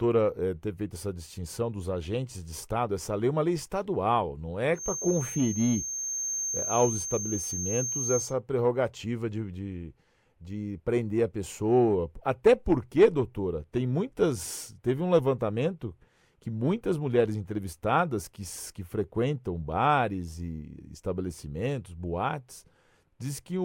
doutora, eh, ter feito essa distinção dos agentes de Estado. Essa lei é uma lei estadual, não é para conferir eh, aos estabelecimentos essa prerrogativa de, de, de, prender a pessoa. Até porque, doutora, tem muitas. Teve um levantamento que muitas mulheres entrevistadas que, que frequentam bares e estabelecimentos, boates, diz que